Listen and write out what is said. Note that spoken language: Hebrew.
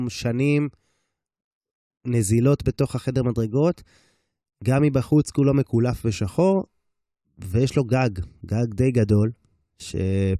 שנים, נזילות בתוך החדר מדרגות, גם מבחוץ כולו מקולף ושחור, ויש לו גג, גג די גדול, שפעם